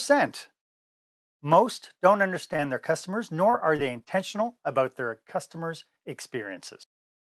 Most don't understand their customers, nor are they intentional about their customers' experiences.